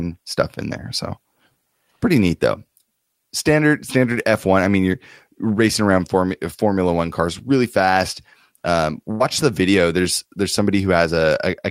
stuff in there. So pretty neat though. Standard standard F1. I mean, you're racing around form, Formula One cars really fast. Um, watch the video. There's there's somebody who has a, a, a